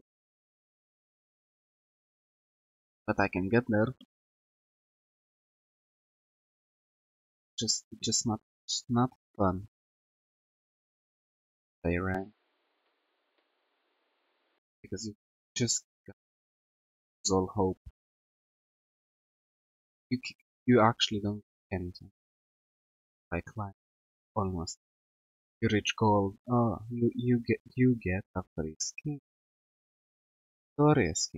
but I can get there. Just, just not, just not fun. They ran because you just lose all hope. You you actually don't get anything. by life, almost. You reach gold. Oh, you you get you get a free skin. Victorious skin.